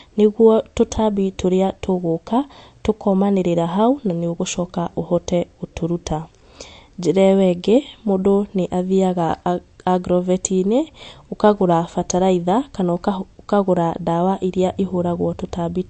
nĩguo tutambi tũrĩa tũgũka tũkomanĩrĩra hau na nĩ ũgũcoka ũhote gũtũrũta. Njĩra ĩyo ĩngĩ, mũndũ nĩ athiaga agrobeti-inĩ, ũkagũra bataraitha kana ũkagũra ndaawa iria ĩhũragwo tũtambi